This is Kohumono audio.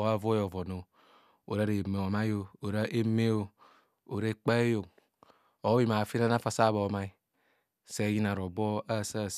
or avoi hovon o, ora reme romai ọ ora eme o, ors ekpaheyong or bhima afinana fasa bhomai, se eyina robo asase